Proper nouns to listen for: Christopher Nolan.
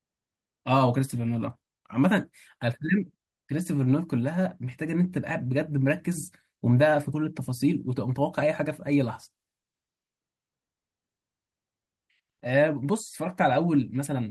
اه وكريستوفر نولان عامه الافلام كريستوفر نولان كلها محتاجه ان انت تبقى قاعد بجد مركز ومدقق في كل التفاصيل وتبقى متوقع اي حاجه في اي لحظه آه بص اتفرجت على اول مثلا